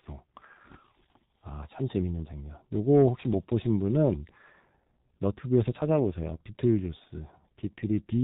송. 아, 참 재밌는 장면. 요거 혹시 못 보신 분은 너튜브에서 찾아보세요. 비틀주스. 비틀이 B